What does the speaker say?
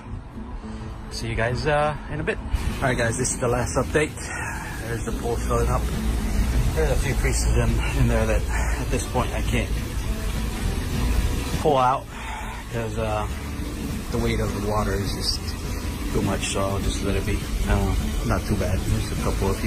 see you guys uh, in a bit. All right, guys, this is the last update. There's the pool filling up. There's a few pieces in, in there that at this point I can't pull out because uh, the weight of the water is just too much, so I'll just let it be. Uh, not too bad. There's a couple, of few